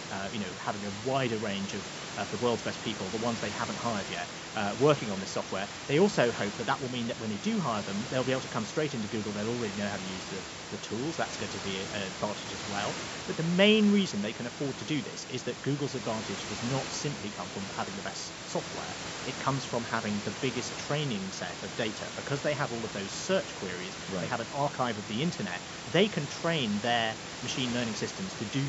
uh, you know having a wider range of, of the world's best people, the ones they haven't hired yet, uh, working on this software. They also hope that that will mean that when they do hire them, they'll be able to come straight into Google. They'll already know how to use the, the tools. That's going to be an advantage as well. But the main reason they can afford to do this is that Google's advantage does not simply come from having the best software. It comes from having the biggest training set of data. Because they have all of those search queries, right. they have an archive of the internet, they can train their machine learning systems to do